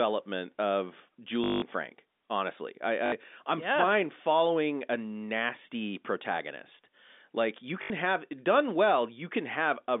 development of Julie and Frank. Honestly, I, I am yeah. fine following a nasty protagonist. Like you can have done well, you can have a